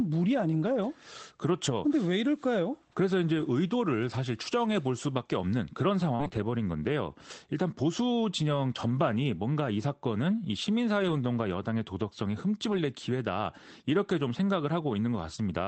무리 아닌가요? 그렇죠. 근데 왜 이럴까요? 그래서 이제 의도를 사실 추정해 볼 수밖에 없는 그런 상황이 돼버린 건데요. 일단 보수 진영 전반이 뭔가 이 사건은 이 시민사회 운동과 여당의 도덕성이 흠집을 낼 기회다 이렇게 좀 생각을 하고 있는 것 같습니다.